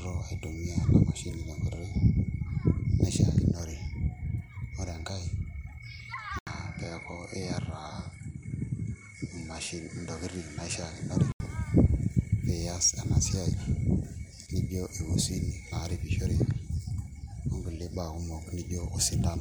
aitumiaa ina mashini tenkoitoi naishiakinore ore enkae naa kifaa pee eeku iata ntokitin naishiakinore pee ias ena siai nijio iusin naaripishoreki onkulie baa kumok nijio osindano.